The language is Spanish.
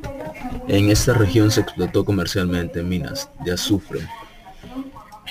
En esta región se explotó comercialmente minas de azufre.